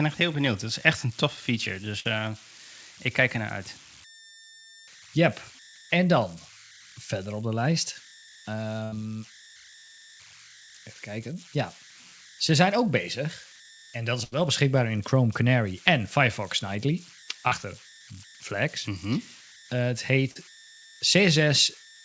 echt heel benieuwd. Het is echt een tof feature. Dus eh, ik kijk er naar uit. Yep. En dan verder op de lijst. Ehm, even kijken. Ja. Ze zijn ook bezig. En dat is al wel beschikbaar in Chrome Canary en Firefox Nightly. Achter Flex. Mhm. Eh, het heet CSS